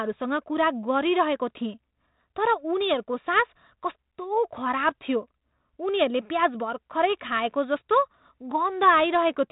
कुरा गरिरहेको थिएँ तर उनीहरूको सास कस्तो खराब थियो। उनीहरूले प्याज भर्खरै खाएको जस्तो गन्ध आइरहेको थियो।